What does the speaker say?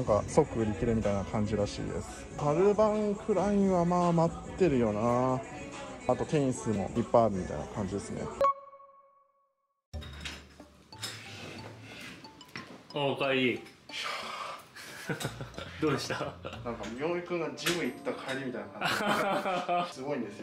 んか即売り切れみたいな感じらしいですカルバンクラインはまあ待ってるよなあとテニスもいっぱいあるみたいな感じですねおかえり どうでしたなんか妙くんがジム行った帰りみたいなすごいんです